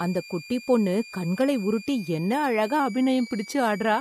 அந்த குட்டிப் பொண்ணு, கண்களை உருட்டி, என்ன அழகா அபிநயம் பிடிச்சு ஆடறா...